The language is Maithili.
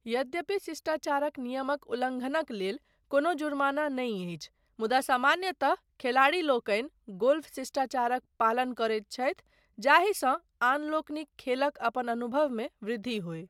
यद्यपि शिष्टाचारक नियमक उल्लङ्घनक लेल कोनो जुर्माना नहि अछि, मुदा सामान्यतः खेलाड़ीलोकनि गोल्फ शिष्टाचारक पालन करैत छथि जाहिसँ आन लोकनिक खेलक अपन अनुभवमे वृद्धि होय।